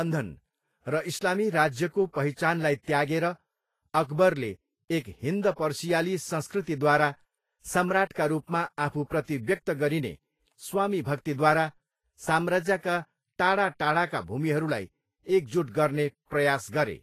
बन्धन र इस्लामी राज्यको पहिचानलाई त्यागेर अकबरले एक हिन्द पर्सियाली संस्कृतिद्वारा सम्राट्का रूपमा आफूप्रति व्यक्त गरिने स्वामीभक्तिद्वारा साम्राज्यका टाढा टाढाका भूमिहरूलाई एकजुट गर्ने प्रयास गरे।